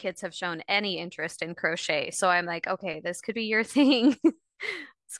kids have shown any interest in crochet. So I'm like, okay, this could be your thing. This